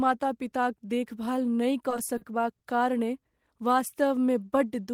माता पिताक देखभाल नहि कऽ सकबाक कारणेँ वास्तवमे बड्ड